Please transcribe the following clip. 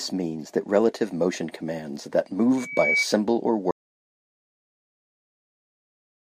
means that relative motion commands that move by a symbol or word line